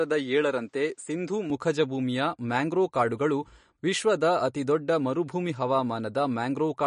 ಏಳರಂತೆ, ಸಿಂಧೂ ಮುಖಜಭೂಮಿಯ ಮ್ಯಾಂಗ್ರೋವ್ ಕಾಡುಗಳು ವಿಶ್ವದ ಅತಿದೊಡ್ಡ ಮರುಭೂಮಿ ಹವಾಮಾನದ ಮ್ಯಾಂಗ್ರೋವ್